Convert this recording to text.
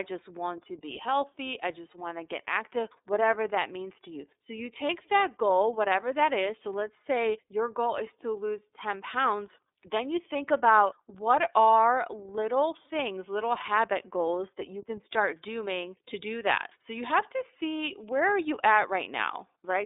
just want to be healthy. I just want to get active, whatever that means to you. So you take that goal, whatever that is. So let's say your goal is to lose 10 pounds. Then you think about what are little things, little habit goals that you can start doing to do that. So you have to see where are you at right now, right?